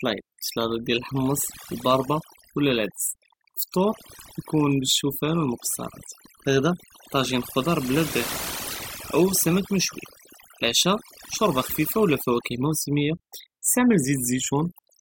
בשלאיד, שלדה דיאל אלחומס, דאלברבה ו לא אלעדס. אלפתור, יקון בשופא ו אלמקסראת. אלגדא, טאג'ין אלחדר בלא דהן, או סמכ משוי. אלעשה שורבה חפיפה ו לא פוואכ מהוסמיה, אסטעמל זית אלזיתון, ו